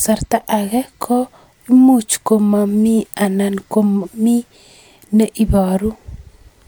kasarta ag'e ko much ko mii anan komamii ne ibaru